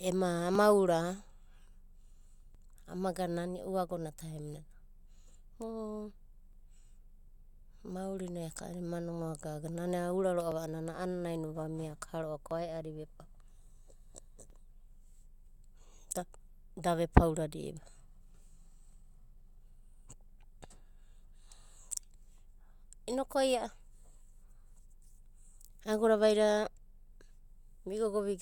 Ema ama ura, ama gana eu agonan taim nana. Maurina eka ema nonoa gaga. Nana a'ura roava ananaino va mia aka roava, ko aiadi ve da ve paora diba. inoku ai a'a. agodavaida vo gogo vo